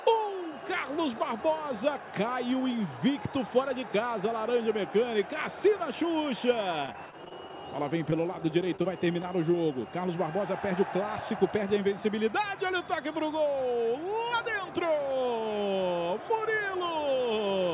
Um, Carlos Barbosa cai o invicto fora de casa, Laranja Mecânica, assina Xuxa. Bola vem pelo lado direito, vai terminar o jogo. Carlos Barbosa perde o clássico, perde a invencibilidade. Olha o toque pro gol! Lá dentro! Murilo!